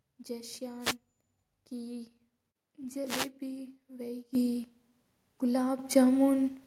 जस्यान जलेबी वगाई